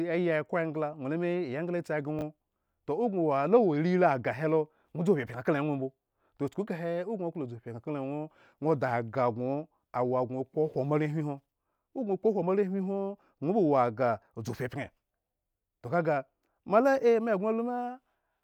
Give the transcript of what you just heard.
ayi okhro engla ŋwo. Toh ogŋo ala wo riri agah helo ŋwo dzu pyapyan kala eŋw mbo. toh chuku kahe owo gŋo klo dzu kala eŋwo, ŋwo ela da agah gŋo awo agŋo kpo hwo moarehwin hwon, ŋwo ba woagah udzu pyapyan, toh kaga mola. amo egŋo luha